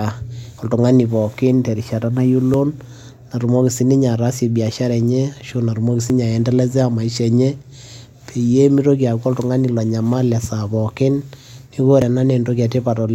oltung'ani pookin terishata nayu loan ,natumoki sininye ataasie biashara enye, ashu natumoki sinye aendelezea maisha enye, peyie mitoki aaku oltung'ani lonyamal esaa pookin. Neku ore ena ne entoki etipat